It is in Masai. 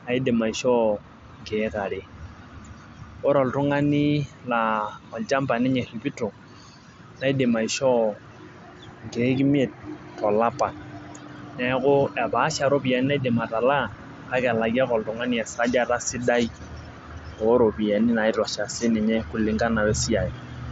aidim aishoo nkeek are, ore oltungani laa olchampa ninye eripito naaidim aishoo inkeek imiet tolapa. neeku epaasha iropiyiani naidim atalaa kake elaki oltungani esajata sidai ooropiyiani naitosha sii ninye kulingana we siai.